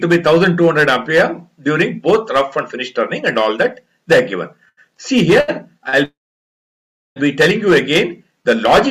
to be 1200 ampere during both rough and finish turning and all that they are given. See here, I'll be telling you again, the logic